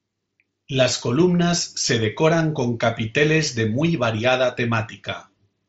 Las columnas se decoran con capiteles de muy variada temática.